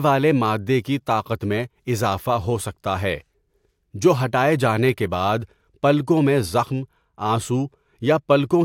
والے مادے کی طاقت میں اضافہ ہو سکتا ہے، جو ہٹائے جانے کے بعد پلکوں میں زخم، آنسو، یا پلکوں